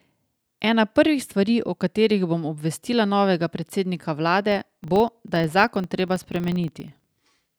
Ena prvih stvari, o katerih bom obvestila novega predsednika vlade, bo, da je zakon treba spremeniti.